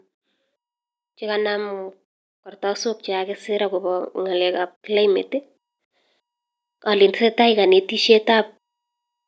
chekanam kartasok chekakisir akobo ngalekab climate oleteseta konetishetab